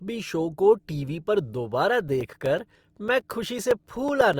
show को TV पर दोबारा देख कर मैं खुशी से फूला न